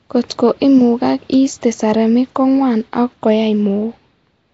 Kotko imukak iiste saremik kong'wan ak ko yai mook